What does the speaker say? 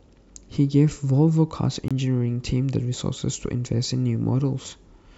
he gave Volvo car's engineering team the resources to invest in new models